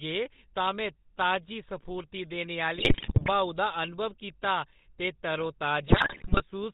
गे तां में ताजी स्फूर्ति देने आह्‌ली ब्हाऊ दा अनुभव कीता ते तरोताजा मसूस